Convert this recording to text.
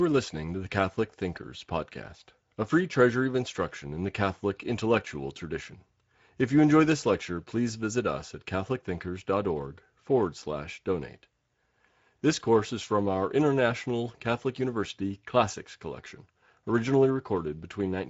are listening to the Catholic Thinkers Podcast, a free treasury of instruction in the Catholic intellectual tradition. If you enjoy this lecture, please visit us at catholicthinkers.org forward slash donate. This course is from our International Catholic University Classics Collection, originally recorded between